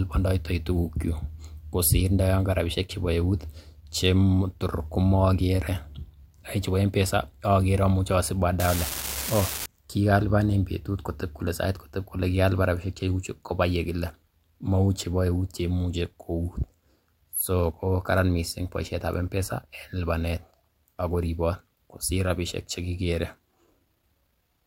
olipondoitoi tuguk kyuk kosir ndo yon ka rabishek chebo eut che tor komakere. Lakini chebo M-Pesa ogere, amuche asib baadae ole oo kigalipan en betut kole, sait koteb kole, kigalipan rabishek cheu chu, koba yekile. Mau chebo eut cheimuche kout so ko karan mising boisiet ab M-Pesa kelipanen, ago ribot kosir rabishek che kigere.